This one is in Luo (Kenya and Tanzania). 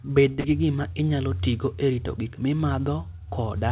Bed gi gima inyalo tigo e rito gik mimadho koda